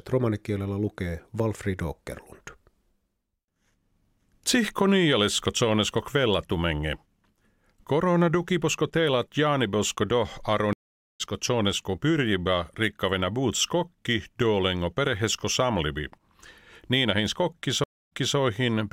romanikielellä lukee Valfrid Dokkerlund. Tsihko niialesko tsoonesko kvellatumenge. Korona dukiposko teilat jaanibosko aro aronialesko tsoonesko pyrjibä rikkavena buut skokki doolengo perhesko samlivi. Niina skokkisoihin